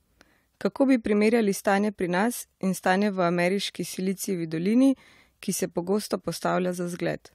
Kako bi primerjali stanje pri nas in stanje v ameriški Silicijevi dolini, ki se pogosto postavlja za zgled?